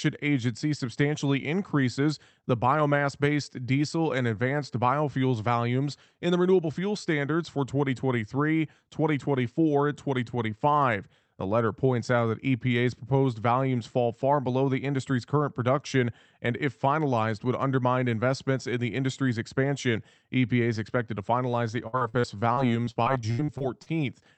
Agency substantially increases the biomass based diesel and advanced biofuels volumes in the renewable fuel standards for 2023, 2024, and 2025. The letter points out that EPA's proposed volumes fall far below the industry's current production and, if finalized, would undermine investments in the industry's expansion. EPA is expected to finalize the RFS volumes by June 14th.